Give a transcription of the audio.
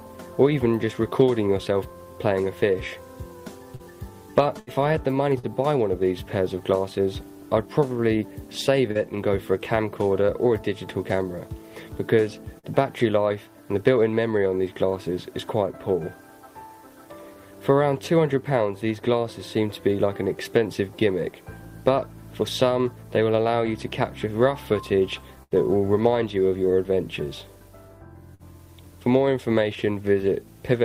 or even just recording yourself playing a fish. But if I had the money to buy one of these pairs of glasses, I'd probably save it and go for a camcorder or a digital camera because the battery life and the built-in memory on these glasses is quite poor. For around £200 these glasses seem to be like an expensive gimmick, but for some they will allow you to capture rough footage that will remind you of your adventures. For more information visit